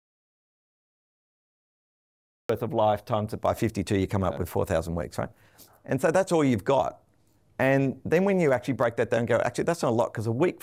worth of life times it by 52, you come up okay. with 4,000 weeks, right? And so that's all you've got. And then when you actually break that down go, actually, that's not a lot because a week